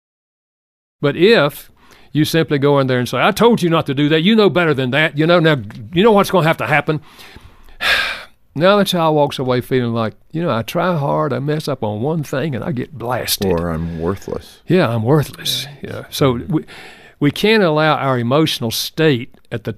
fair. But if you simply go in there and say, I told you not to do that, you know better than that, you know, now you know what's going to have to happen. Now the child walks away feeling like, you know, I try hard, I mess up on one thing, and I get blasted. Or I'm worthless. Yeah, I'm worthless. Yeah. So we, we can't allow our emotional state at the